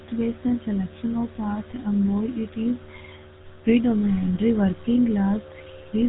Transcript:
southwestern section of Perth Amboy, it is predominantly working-class